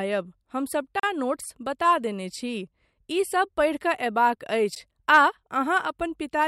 आयब, हम सबटा नोट्स बता देने छी, ईसब पढ़ि कऽ अयबाक अछि आ अहाँ अपन